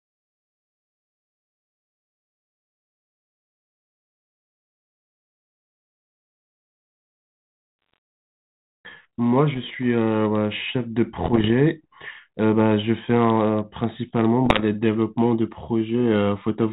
Moi, je suis euh, ouais, chef de projet Euh, bah, je fais un- euh, principalement bah, les développements de projets euh,